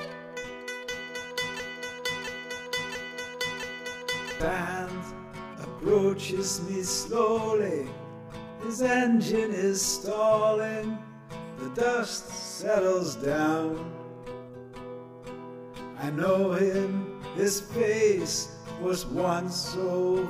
down, approaches me slowly. His engine is stalling, the dust settles down. I know him, his face was once so